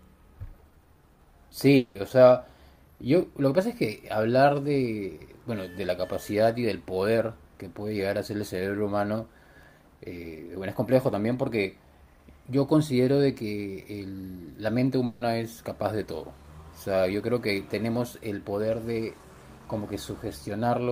Sí, o sea, yo lo que pasa es que hablar de, bueno, de la capacidad y del poder que puede llegar a ser el cerebro humano Eh, bueno, es complejo también porque yo considero de que el- la mente humana es capaz de todo. O sea, yo creo que tenemos el poder de como que sugestionarlo